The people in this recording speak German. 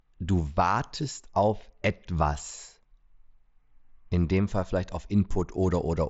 du wartest auf etwas. In dem Fall vielleicht auf Input oder oder